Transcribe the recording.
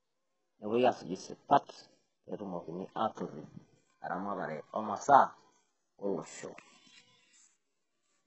nepuoi aasuj isipat pee etumokini aatorrip eramatare o masaa olosho.